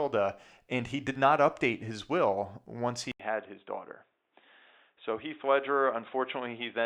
Matilda, and he did not update his will once he had his daughter. So Heath Ledger, unfortunately, he then